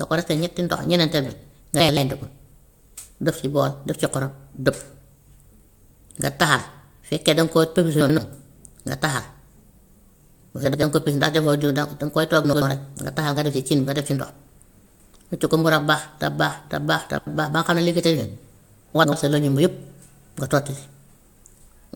soo ko raxasee ñetti ndox, ñenental bi nga layandi ko def ci bool def ci xorom, dëpp. Nga taxal, fekkee danga koo pepesu noonu nga taxal, bu fekkee danga koo pepesu ndax defoo diw nag danga koy togg noonu rek nga taxal nga def ci cin bi nga def ci ndox, wocc ko mu da bax, da bax, da bax, da bax ba nga xam ne léegi te ne mu wal sa léjum bi yëpp nga sotti si.